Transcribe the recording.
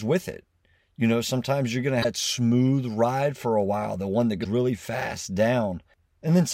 with it. You know, sometimes you're going to that smooth ride for a while, the one that really fast down. And then